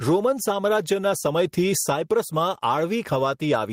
Roman સામ્રાજ્યના સમયથી સાયપ્રસમાં આળવી ખવાતી આવી